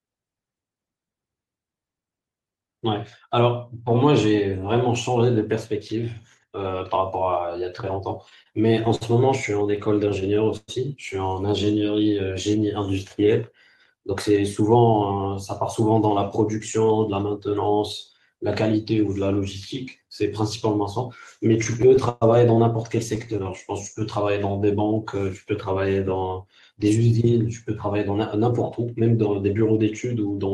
Ouais. Alors, pour moi, j'ai vraiment changé de perspective euh, par rapport à il y a très longtemps. Mais en ce moment, je suis en école d'ingénieur aussi. Je suis en ingénierie euh, génie industriel. Donc c'est souvent, euh, ça part souvent dans la production, de la maintenance, la qualité ou de la logistique. C'est principalement ça. Mais tu peux travailler dans n'importe quel secteur. Je pense que tu peux travailler dans des banques, euh, tu peux travailler dans des usines, tu peux travailler dans n'im- n'importe où, même dans des bureaux d'études ou dans